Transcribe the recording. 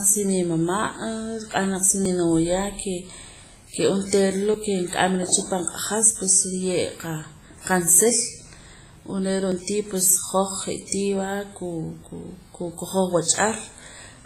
si nimama' riq'ar naq si ninooya ke onteera lo ke nk'amara cha pan q'ajas pues nriye' qansil unre' ron'tii pues hoj je'tii va koo hoj wach'ar